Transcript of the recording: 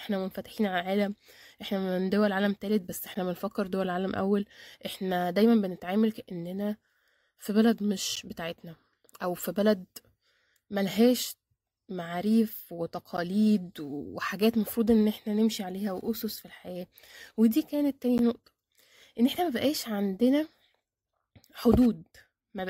احنا منفتحين على العالم احنا من دول عالم تالت بس احنا بنفكر دول عالم اول احنا دايما بنتعامل كاننا في بلد مش بتاعتنا او في بلد ملهاش معاريف وتقاليد وحاجات مفروض ان احنا نمشي عليها واسس في الحياه ودي كانت تاني نقطه ان احنا مبقاش عندنا حدود ما